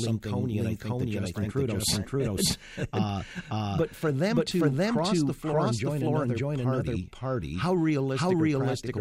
something Lincolnian. I think that Justin right. Trudeau said. Uh, but for them to cross the floor and join another party, how realistic or